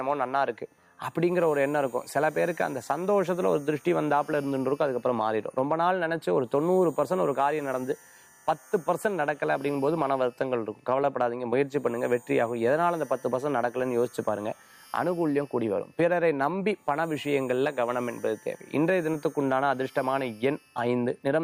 என்னமோ நன்னா இருக்கு அப்படிங்கிற ஒரு எண்ணம் இருக்கும் சில பேருக்கு அந்த சந்தோஷத்தில் ஒரு திருஷ்டி இருந்துட்டு இருந்துருக்கும் அதுக்கப்புறம் மாறிடும் ரொம்ப நாள் நினச்சி ஒரு தொண்ணூறு பர்சன்ட் ஒரு காரியம் நடந்து பத்து பர்சன்ட் நடக்கலை அப்படிங்கும்போது மன வருத்தங்கள் இருக்கும் கவலைப்படாதீங்க முயற்சி பண்ணுங்கள் வெற்றியாகும் எதனால் அந்த பத்து பர்சன்ட் நடக்கலைன்னு யோசிச்சு பாருங்கள் அனுகூல்யம் கூடி வரும் பிறரை நம்பி பண விஷயங்களில் கவனம் என்பது தேவை இன்றைய தினத்துக்குண்டான அதிர்ஷ்டமான எண் ஐந்து நிறம்